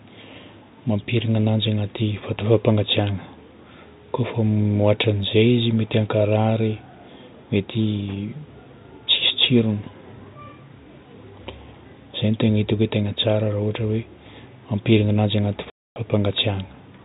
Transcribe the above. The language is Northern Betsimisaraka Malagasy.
mampirigna ananjy agnaty vata fapangatsiahagna. Kofa mihoatra an'izay izy mety hankarary, mety tsisy tsirony. Zay no tegna hitako hoe tegna tsara raha ohatra hoe hampirigna azy agnaty fampangatsiahagna.